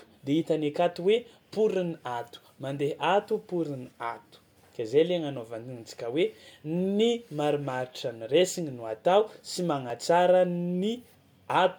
de hitan'ny akato hoe pour-n'ny ato, mandeha ato pour-n'ny ato; ke zay le agnanaovantsika hoe ny marimaritra niraisigny no atao sy magnatsara ny ato